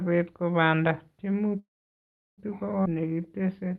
Sopet ko panda, tiemutik ko ne kitese